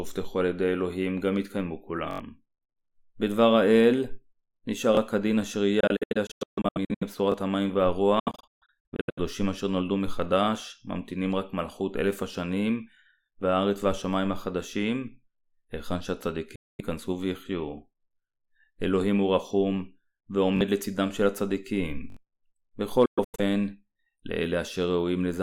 הובטחו על ידי אלוהים גם התקיימו כולם. בדבר האל, נשאר רק הדין אשר יהיה על אלה אשר לא מאמינים לבשורת המים והרוח, ולקדושים אשר נולדו מחדש, ממתינים רק מלכות אלף השנים, והארץ והשמיים החדשים, היכן שהצדיקים ייכנסו ויחיו. אלוהים הוא רחום, ועומד לצדם של הצדיקים. בכל אופן, לאלה אשר ראויים